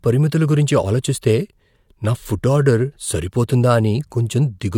పరిమితుల గురించి ఆలోచిస్తే, నా ఫుడ్ ఆర్డర్ సరిపోతుందా అని కొంచెం దిగులు